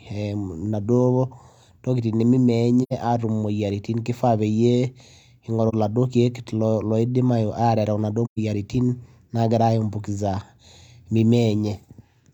eh inaduo tokitin mimea enye atum imoyiaritin kifaa peyie ing'oru iladuo keek lo loidim ae aterew inaduo moyiaritin nagira ae ambukiza mimea enye.